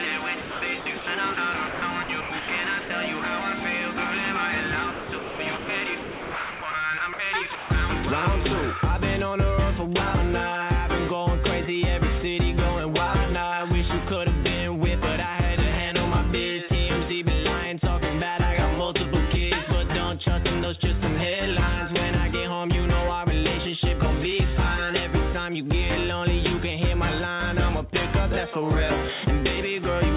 trust them, those just some headlines When I get home, you know our relationship gon' be fine Every time you get lonely, you can hear my line I'ma pick up, that's for real And baby girl, you